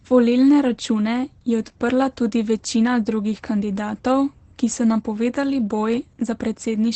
Volilne račune je odprla tudi večina drugih kandidatov, ki so napovedali boj za predsedniško